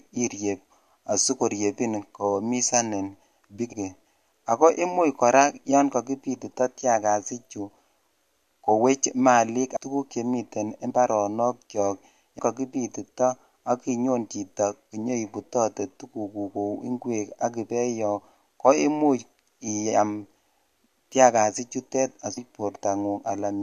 irieb asikoriebin koumisanin pikipiki, ak ko imuch kora yoon kokibitito tiagas ichuu kowech malik tukuk chemiten imbaronokiok kokibitito ak inyon chito inyoibutote tukukuk kouu ing'wek ak ibeyoo ko imuch iaam tiagas ichutet asikowech borto ng'ung alaan